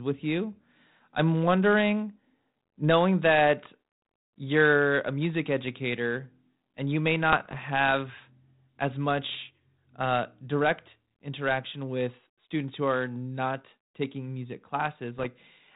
with you. I'm wondering knowing that you're a music educator and you may not have as much uh, direct interaction with students who are not taking music classes. Like,